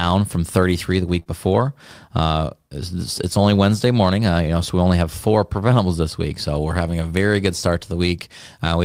down from 33 the week before. Uh, it's, it's, only Wednesday morning, uh, you know, so we only have four preventables this week. So we're having a very good start to the week. Uh, we've